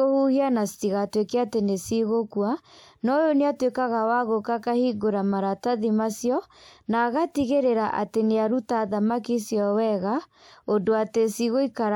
citikũhũhia, na citigatuĩke atĩ nĩ cigũkũa, ũyũ nĩ atuĩkaga wa gũka na akahingũra maratathi macio, na agatigĩrĩra atĩ nĩ arũta thamaki icio wega ũndũ atĩ cigũikara